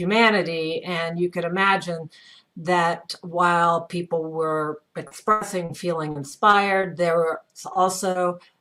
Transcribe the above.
humanity. And you could imagine that while people were expressing feeling inspired, there was also